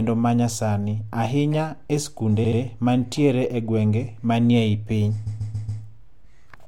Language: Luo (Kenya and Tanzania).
kendo manyasani. Ahinya e skunde mantiere e gwenge manie i piny.